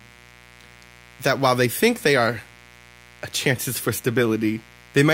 that while they think they are chances for stability, they might